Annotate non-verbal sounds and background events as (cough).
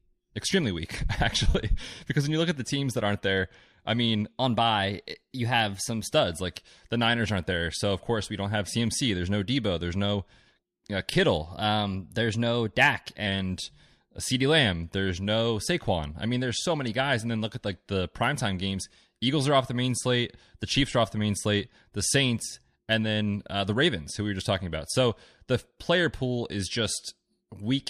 extremely weak, (laughs) actually, because when you look at the teams that aren't there, I mean, on by you have some studs like the Niners aren't there, so of course we don't have CMC. There's no Deebo. There's no uh, Kittle. Um, there's no Dak and CeeDee Lamb. There's no Saquon. I mean, there's so many guys. And then look at like the primetime games. Eagles are off the main slate. The Chiefs are off the main slate. The Saints and then uh, the Ravens, who we were just talking about. So the player pool is just weak